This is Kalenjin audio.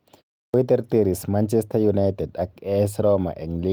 Koiterteris Manchesta United ak AS Roma eng